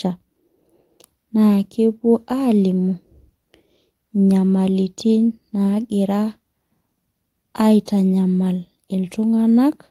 Naa kepuo alimu, inyamalitin nagira aitanyamal iltung'anak,